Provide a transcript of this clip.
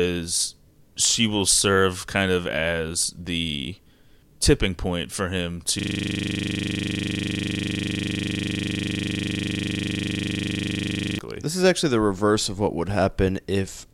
because she will serve kind of as the tipping point for him to basically. This is actually the reverse of what would happen if